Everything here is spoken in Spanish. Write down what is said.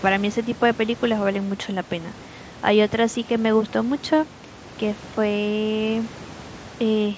para mí ese tipo de películas valen mucho la pena. Hay otra sí que me gustó mucho, que fue,